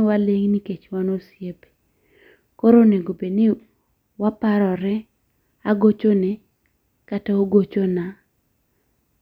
waling' nikech wa osiepe. Koro onego bed ni waparore, agochone kata ogochona